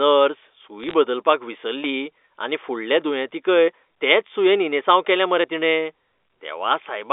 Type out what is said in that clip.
Nurse सूय बदलपाक विसरली आनी फुडल्या दुयेंतीकय तेच सुयेन इंजेसांव केलें मरे तिणें. देवा सायबा!